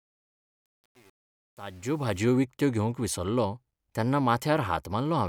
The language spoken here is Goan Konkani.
रातच्या जेवणाखातीर ताज्ज्यो भाजयो विकत्यो घेवंक विसरलों तेन्ना माथ्यार हात मारलो हांवें.